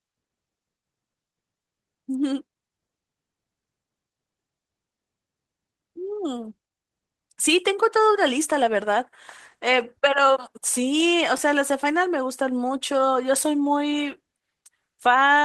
Ujú. Mm. Sí, tengo toda una lista, la verdad. Eh, pero sí, o sea, las de Final me gustan mucho. Yo soy muy fan